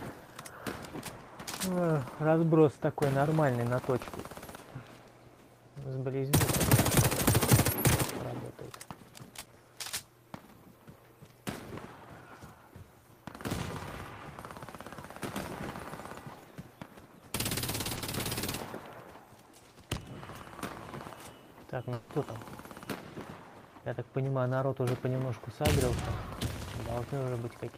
Разброс такой нормальный на точку. Сблизился. Так, ну что там? Я так понимаю, народ уже понемножку сагрелся. Должны уже быть